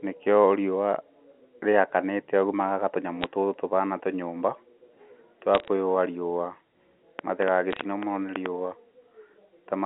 nĩkĩo riũa rĩakanĩte ũgu magaka tũnyamũ tũtũ tũbaana tũnyũmba, twakũĩyũa riũa, matĩgagĩcino mũno nĩ riũa, ta